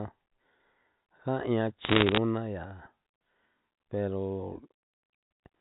ga'ian chiru'na ya pero